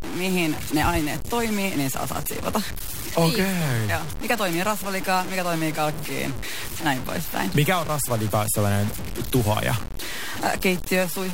mihin ne aineet toimii, niin sä osaat siivota. Okei. Okay. Joo. Mikä toimii rasvalikaan, mikä toimii kalkkiin ja näin poispäin. Mikä on rasvalika sellainen tuhoaja? Äh, keittiösuihkeet,